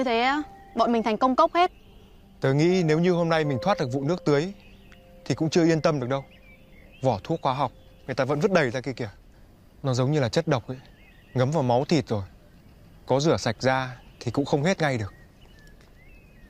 thế bọn mình thành công cốc hết Tớ nghĩ nếu như hôm nay mình thoát được vụ nước tưới Thì cũng chưa yên tâm được đâu Vỏ thuốc hóa học Người ta vẫn vứt đầy ra kia kìa Nó giống như là chất độc ấy Ngấm vào máu thịt rồi Có rửa sạch ra thì cũng không hết ngay được